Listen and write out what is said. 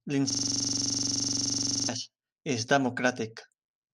l'instint francès, és democràtic.